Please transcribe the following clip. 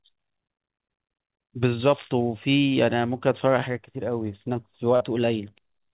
بالظبط وفي أنا ممكن أتفرج على حاجات كتير قوي في نفس في وقت قليل